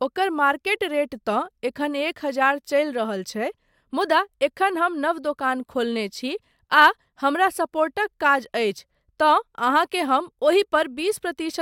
ओकर market rate तँ एखन एक हजार चलि रहल छै मुदा एखन हम नव दोकान खोलने छी आ हमरा सपोर्टक काज अछि तँ अहाँके हम ओहि पर बीस प्रतिशतक